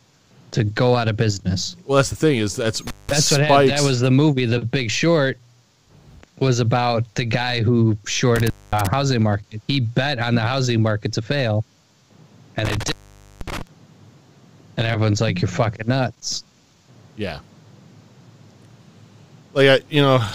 to go out of business. Well, that's the thing is that's when it's that's spikes. What that was the movie, The Big Short, was about the guy who shorted housing market. He bet on the housing market to fail, and and everyone's like, "You're fucking nuts." Yeah. Like I, you know,